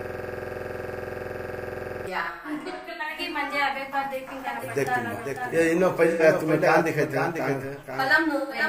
देख ये इन्हों पहले तुम्हें कान दिखाई थे कान नूर में